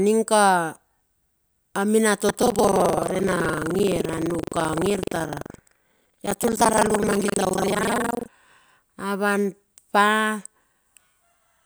ning ka minatoto vua urina ngir a nuk ka ngir tartia tultar al urmagit tor iau. A vanpa